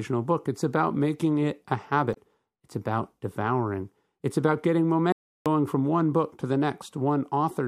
book, it's about making it a habit. It's about devouring. It's about getting momentum, going from one book to the next, one author